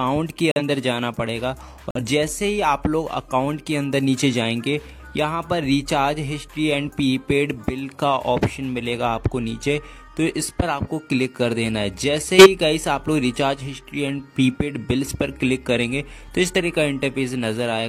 account के अंदर जाना पड़ेगा और जैसे ही आप लोग अकाउंट के अंदर नीचे जाएंगे यहाँ पर recharge history and prepaid bill का ऑप्शन मिलेगा आपको नीचे तो इस पर आपको क्लिक कर देना है जैसे ही गाइस आप लोग recharge history and prepaid bills पर क्लिक करेंगे तो इस तरह का इंटरफेस नज़र आएगा